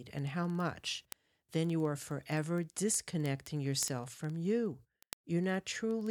and how much, then you are forever disconnecting yourself from you, you're not truly